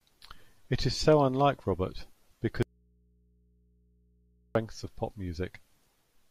It's so unlike Robert, because strengths of pop music.